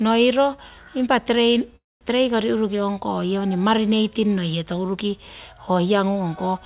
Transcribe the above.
Noiro impa terei kori uruki marineiting noihetong, uruki ongkoh hiyangung